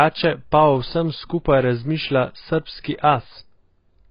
pa o vsem skupaj razmišlja srbski as.